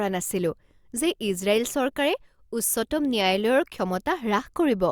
কৰা নাছিলো যে ইজৰাইল চৰকাৰে উচ্চতম ন্যায়ালয়ৰ ক্ষমতা হ্ৰাস কৰিব।